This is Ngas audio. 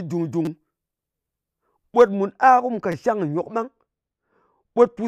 dung dung. Ɓot mun a ko mu kàt shang kɨ nyok ɓang. Ɓot pus